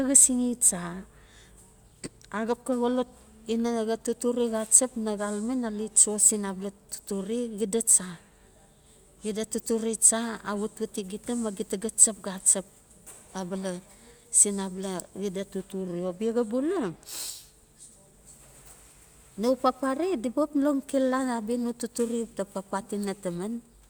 xasinxe cha axap xa xolot ina xa totore xachep na xalame na le cho sin abala totore xida cha, xida totore cha awatwati gita ga chap xachep abal sin abala xida totore. O biaxa bula nawe u paper di ba xap long xilala abia no totore uta papatina tamen,